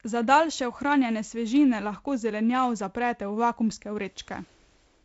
Za daljše ohranjanje svežine lahko zelenjavo zaprete v vakuumske vrečke.